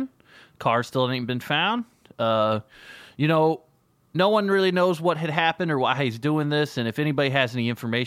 Car still ain't been found. Uh, you know, no one really knows what had happened or why he's doing this. And if anybody has any information,